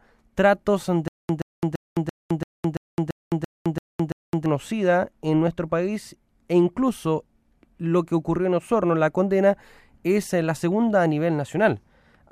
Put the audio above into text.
tratos conocida en nuestro país e incluso lo que ocurrió en Osorno, la condena, es eh, la segunda a nivel nacional.